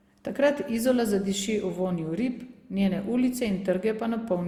Takrat Izola zadiši v vonju rib, njene ulice in trge pa napolnijo